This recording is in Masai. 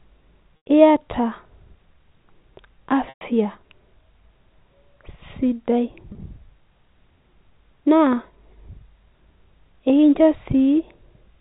iyata afya sidai. Naa, ekincho si